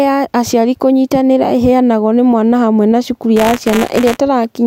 ya aciari kũnyitanĩra ĩheanagwo nĩ mwana hamwe na cukuru ya ciana iria itakinyia